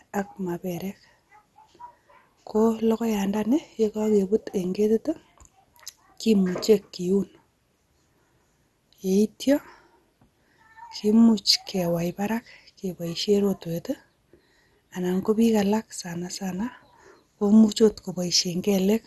ak maperek. Ko logoyandani ye kokepuut en ketit, kimuche kiun. Yeityo, imuch kewai parak keboisien rotwet, ana ko piik alak sanasana, komuch ot koboisien kelek